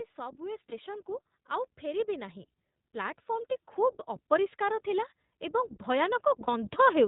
Subway ଷ୍ଟେସନକୁ ଆଉ ଫେରିବି ନାହିଁ। ପ୍ଲାଟଫର୍ମଟି ଖୁବ୍ ଅପରିଷ୍କାର ଥିଲା ଏବଂ ଭୟାନକ ଗନ୍ଧ